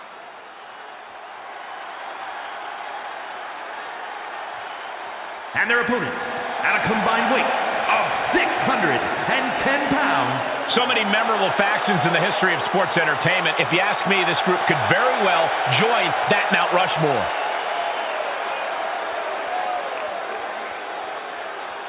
and their opponents at a combined weight of 610 pounds. So many memorable factions in the history of sports entertainment. If you ask me, this group could very well join that Mount Rushmore.